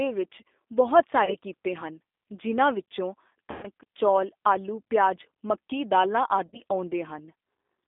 ਵਿੱਚ ਬਹੁਤ ਸਾਰੇ ਕਿੱਤੇ ਹਨ ਜਿਨ੍ਹਾਂ ਵਿੱਚੋਂ ਕਣਕ ਚੋਲ ਆਲੂ ਪਿਆਜ ਮੱਕੀ ਦਾਲ਼ਾਂ ਆਦਿ ਆਉਂਦੇ ਹਨ।